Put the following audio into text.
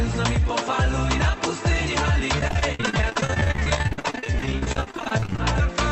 z nami po falu i na pustyni Holiday Miasto dechy jak Habibi Safari